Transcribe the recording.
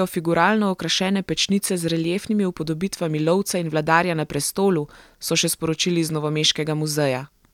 figuralno okrašene pečnice z reliefnimi upodobitvami lovca in vladarja na prestolu, so še sporočili iz novomeškega muzeja.